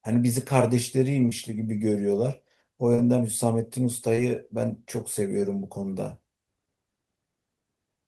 Hani bizi kardeşleriymiş gibi görüyorlar. O yönden Hüsamettin Usta'yı ben çok seviyorum bu konuda.